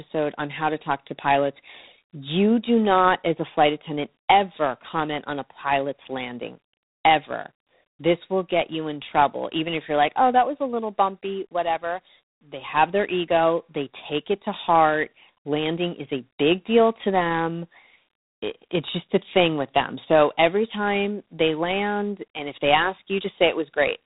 episode on how to talk to pilots. You do not, as a flight attendant, ever comment on a pilot's landing, ever. This will get you in trouble. Even if you're like, oh, that was a little bumpy, whatever. They have their ego, they take it to heart. Landing is a big deal to them. It's just a thing with them. So every time they land, and if they ask you, just say it was great.